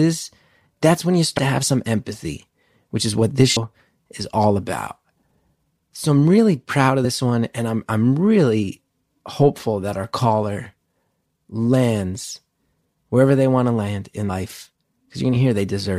that's when you start to have some empathy, which is what this show is all about. So I'm really proud of this one and I'm I'm really hopeful that our caller lands wherever they want to land in life because you're going to hear they deserve